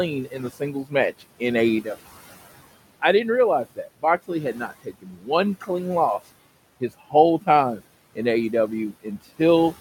in a singles match in AEW. I didn't realize that. Moxley had not taken one clean loss his whole time in AEW until